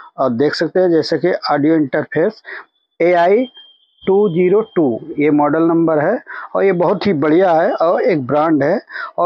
और देख सकते हैं जैसे कि audio interface A I two zero two ये मॉडल नंबर है और ये बहुत ही बढ़िया है और एक ब्रांड है